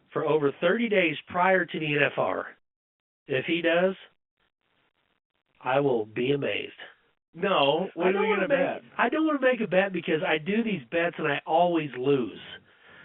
for over 30 days prior to the NFR, if he does, I will be amazed. No, what I are not want to bet? Make, I don't want to make a bet because I do these bets and I always lose.